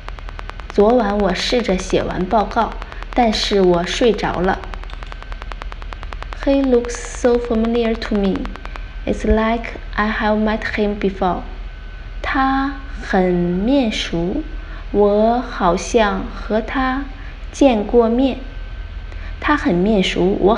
昨晚我试着写完报告，但是我睡着了。He looks so familiar to me, it's like I have met him before. 他很面熟，我好像和他见过面。他很面熟，我